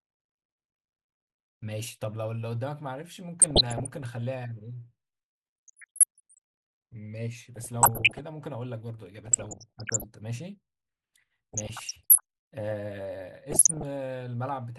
ماشي طب لو اللي قدامك معرفش ممكن آه، ممكن نخليها يعني إيه ماشي بس لو كده ممكن أقول لك برضو إجابات لو قتلت ماشي ماشي آه اسم الملعب بتاع